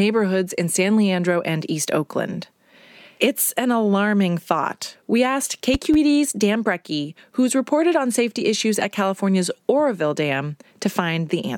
neighborhoods in San Leandro and East Oakland? It's an alarming thought. We asked KQED's Dan Brekke, who's reported on safety issues at California's Oroville Dam, to find the